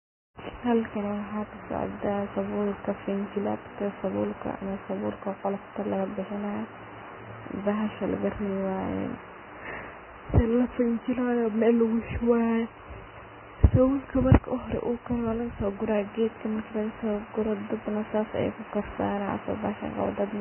Halkan waxa ka socda sabulka finjilatka ama sabulka qolofta lagabixinayo bahasha lagarewayo hadan la fanjilayo meel lagushubayo sabulka marka u hore ukaaro waa lagasogura geedka marka lagasooguro daad na saas ayay ku karsanayan asago bahasha qawo, daad